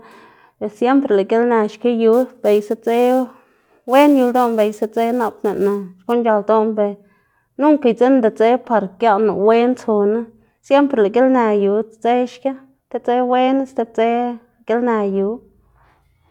y siempre lëꞌ gilnë xki yu, beysa dze wen yu ldoꞌná beysa dze nap lëꞌná xkuꞌn c̲h̲ak ldoꞌná ber nunca idzinnda dze par giaꞌnná wen tsuná siempre lëꞌ gilnë yu dze xki, ti dze wenu sti dze gilnë yu.